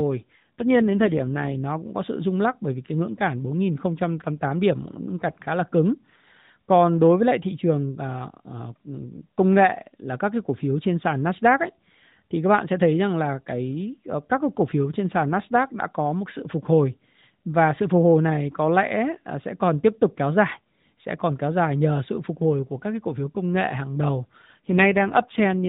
hồi. Tất nhiên đến thời điểm này nó cũng có sự rung lắc bởi vì cái ngưỡng cản 4 4088 điểm ngưỡng cản khá là cứng. Còn đối với lại thị trường à, à, công nghệ là các cái cổ phiếu trên sàn Nasdaq ấy thì các bạn sẽ thấy rằng là cái ờ, các cái cổ phiếu trên sàn Nasdaq đã có một sự phục hồi và sự phục hồi này có lẽ à, sẽ còn tiếp tục kéo dài sẽ còn kéo dài nhờ sự phục hồi của các cái cổ phiếu công nghệ hàng đầu hiện nay đang uptrend như